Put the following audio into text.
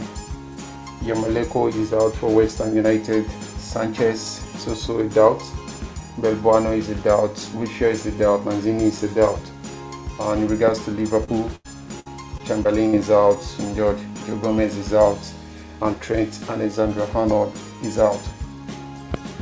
Yarmolenko is out for West Ham United. Sanchez is also a doubt. Balbuena is a doubt. Wilshere is a doubt. Lanzini is a doubt. And in regards to Liverpool, Chamberlain is out. Injured. Joe Gomez is out. And Trent Alexander Arnold is out.